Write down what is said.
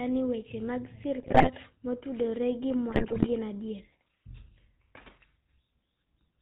ni weche mag sirkal motudore gi mwandu gin adier.